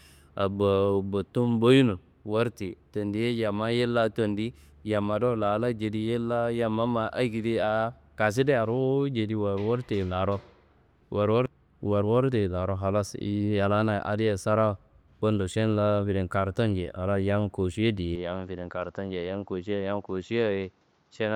akowo bo- botu n boyin nun wartei. Tendeye yamma yilla tondi yamma do lalayi jedi yilla yamma ma akedi a kasida ruwu jedi wawartei laro wawar wawartei laro halas yallanayi adiye sarawu. Bundo, šen la filim karton njei a la yam košiye diye, yam filim karton njei yam košiye, yam košiyaye šen